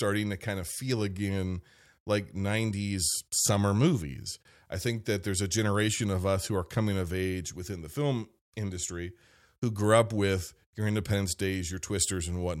starting to kind of feel again like 90s summer movies. I think that there's a generation of us who are coming of age within the film industry who grew up with your Independence Days, your Twisters, and